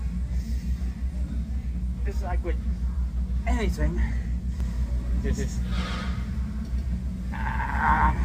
Just like with anything, just Ah.